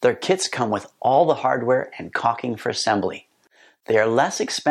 Their kits come with all the hardware and caulking for assembly. They are less expensive